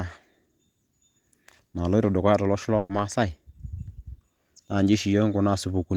naloito dukuya tolosho loormaasae. naa iji oshi iyiook kinkunaa isupukuuni